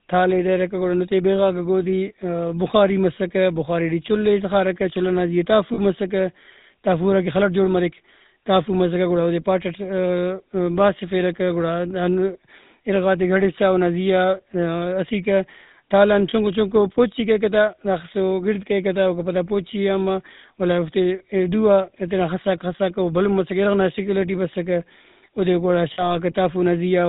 تال ئے دریرہ کہ گڑا نت ئے بیغاکہ گودی بُخاری مسکہ بُخاری ٹی چُلہ ئے تخارکہ چُلہ نا زیہا تافو مسکہ تافو ہراکہ خل اٹ جوڑ مریک تافو مسکہ گڑا اودے پاٹ اٹ باسفییرکہ گڑا ہند اِرغاتے گڑسا اونا زیہا اسیکہ تالان چُنکو چُنکو پُچی کریکہ تا داخسو گڑد کریکہ تا اوکا پدا پوچی آن با ولدا اوفتے دُو آ تینا خساکہ خساکہ او بھلن مسکہ اِرغ نا شکل ٹی بسکہ اودے گڑا شاغاکہ تافُو نا زیہا